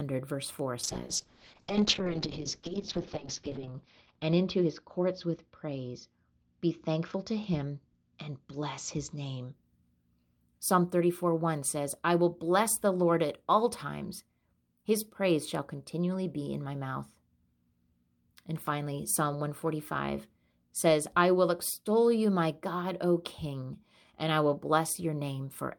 verse 4 says, Enter into his gates with thanksgiving and into his courts with praise. Be thankful to him and bless his name. Psalm 34, 1 says, I will bless the Lord at all times. His praise shall continually be in my mouth. And finally, Psalm 145 says, I will extol you, my God, O King, and I will bless your name